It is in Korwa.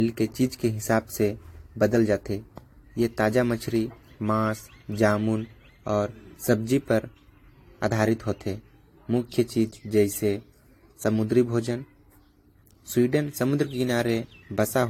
के हिसाब से बदल जाथे। एमन के सब्जी ताजा मछली मांस। जामुन अउ सब्जी पर आधारित होथे। समुद्री भोजन